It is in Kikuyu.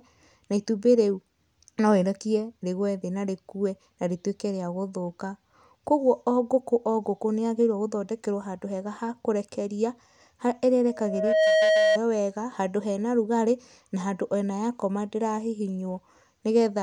na itumbĩ rĩu, no ĩrekie rĩgwe thĩ na rĩkue na rĩtuĩke rĩa gũthũka. Kogwo o ngũkũ o ngũkũ nĩ yagĩrĩirwo gũthondekerwo handũ hega ha kũrekeria, harĩa ĩrĩrekageria ĩtumbĩ rĩayo wega, handũ hena ũrugarĩ, na handũ ona yakoma ndĩrahihinywo nĩgetha